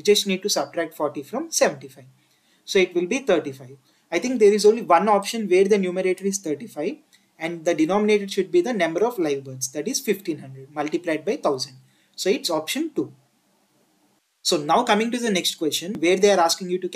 just need to subtract 40 from 75. So it will be 35. I think there is only one option where the numerator is 35 and the denominator should be the number of live births that is 1500 multiplied by 1000 so it's option 2 so now coming to the next question where they are asking you to